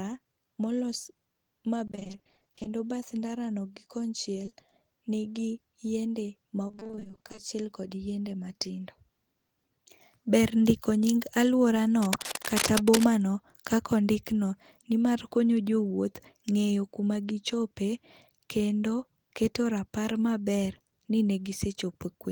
ma olos maber kendo bath ndaro no gi konchiel nigi yiende maboyo kaachiel gi matindo. Ber ndiko nying' aluora no kata boma no kaka ondik no nimar konyo jowuoth ng'eyo kuma gichope kendo keto rapar maber ni negisechopo